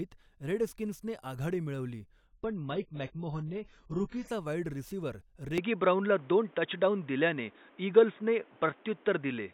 रेडस्कीन्सने आघाडी मिळवली, पण माईक मॅकमोहनने रूकीचा वाईड रिसिव्हर रेगी ब्राऊनला दोन टचडाऊन दिल्याने, ईगल्सने प्रत्युत्तर दिले.